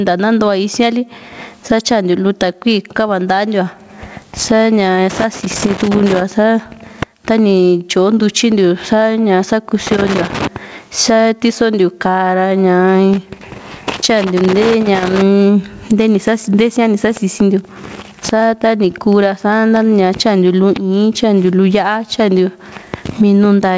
nta na ntua isiali sa tyantiu lu takui kava nta´a ntiua sa´ña sa si´situndiua ra sa tani tyoo ntutyintiu sa´ña sa kusio ntiu´a sa tisontiu ka´ra sa´ña tyantiu ntee ñaa-m nte ni sa ntesia ni sasintiu sa tani kuura sa tyantiu lu ii´n tynatiu lu yá´a tyantiu minu ntayu